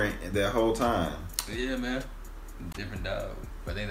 that whole time? Yeah, man. Different dog. I think that